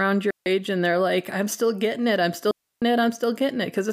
around your age and they're like, I'm still getting it, I'm still it, I'm still getting it, because it's